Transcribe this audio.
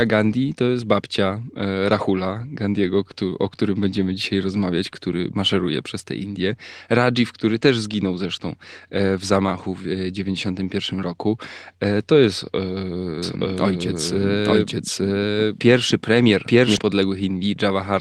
Gandhi to jest babcia e, Rahula Gandhiego, o którym będziemy dzisiaj rozmawiać, który maszeruje przez te Indie. Rajiv, który też zginął zresztą e, w zamachu w 1991 e, roku. To jest ojciec pierwszy premier niepodległych Indii, Jawaharlal